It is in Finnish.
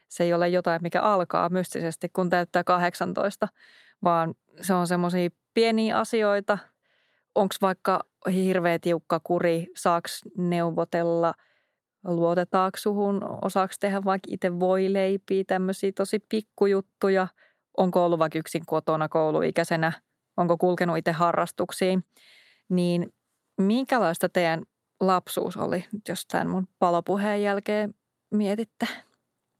se ei ole jotain, mikä alkaa mystisesti, kun täyttää 18, vaan se on semmoisia pieniä asioita. Onko vaikka hirveä tiukka kuri, saaks neuvotella, luotetaanko suhun, osaako tehdä vaikka itse voi leipiä, tämmöisiä tosi pikkujuttuja. Onko ollut vaikka yksin kotona kouluikäisenä, onko kulkenut itse harrastuksiin, niin minkälaista teidän lapsuus oli, jos tämän mun palopuheen jälkeen mietitte?